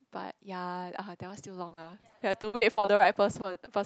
but ya ah that one still long lah have to wait for the right person